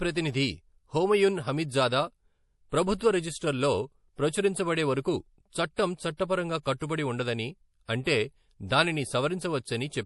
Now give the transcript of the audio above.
ప్రతినిధి Homayun Hamidzada, ప్రభుత్వ రిజిస్టర్లో ప్రచురించబడే వరకు చట్టం చట్టపరంగా కట్టుబడి ఉండదని, అంటే దానిని సవరించవచ్చని